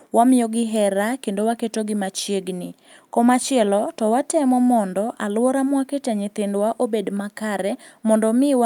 Wamiyogi hera kendo waketogi machiegni. Koma chielo, to watemo mondo aluora mwakete nyithindwa obed makare mondo mi